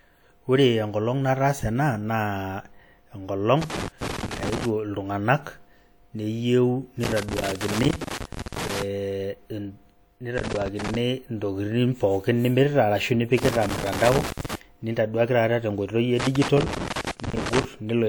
Ore enkolong' nataasa ena naa enkolong' naetuo iltung'anak neyeu nitaduakini ee nitaduakini intokitin pookin nimirita arashu nipikita mtandao, nintaduaki taata te nkoitoi e dijital niigut nelo